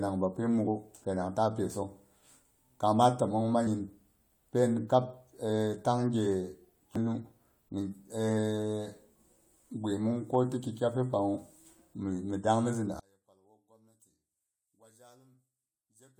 keinang, bapi muk gu keinang ta pisung. Kang ma tomong mang nyin pen kab e tang nghe kukminu mi e gwimungi ko ti ki kyaphi panghu mi dang mizin a yepang a ye kwal wook gwamnati. Gwa zhalim zhe